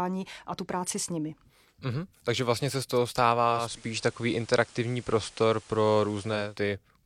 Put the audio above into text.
a tu práci s nimi. Mm-hmm. Takže vlastně se z toho stává spíš takový interaktivní prostor pro různé ty